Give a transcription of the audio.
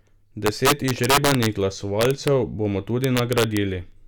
Deset izžrebanih glasovalcev bomo tudi nagradili.